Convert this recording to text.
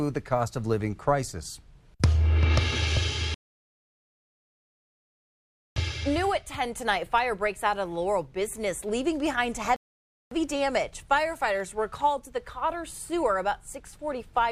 the cost of living crisis. New at 10 tonight, fire breaks out of the Laurel business, leaving behind heavy damage. Firefighters were called to the Cotter Sewer about 645